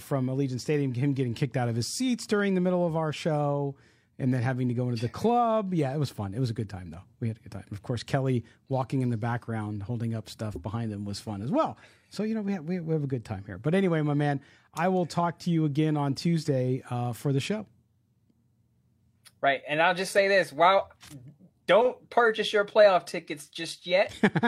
from Allegiant Stadium, him getting kicked out of his seats during the middle of our show and then having to go into the club. Yeah, it was fun. It was a good time though. We had a good time. Of course, Kelly walking in the background, holding up stuff behind them was fun as well. So you know we have we, have a good time here. But anyway, my man, I will talk to you again on Tuesday uh, for the show. Right, and I'll just say this: while don't purchase your playoff tickets just yet,